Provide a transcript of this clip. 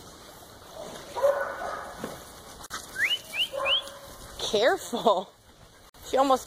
Careful. She almost